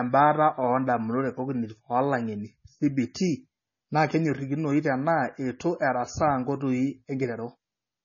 embaata oondamunot ecognitive oolang'eni (CBT) naa kenyorikinoyu tenaa eitu erasaa inkoitoi enkiteru.